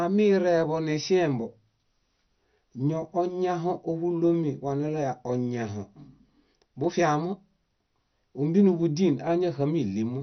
amireḃoniŝiembo, ño oñaho óhulomi waneɭoya oñaho, bufiamo. Ómbinudin áñaxamiɭimo.